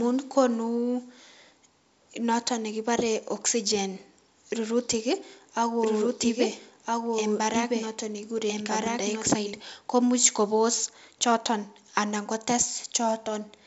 amuun konuu noton nekibore oxygen rurutik ii akoo ibee en barak noton nekikuren carbon dioxide komuch kobos choton anan kotes choton